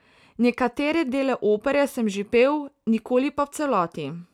Nekatere dele opere sem že pel, nikoli pa v celoti.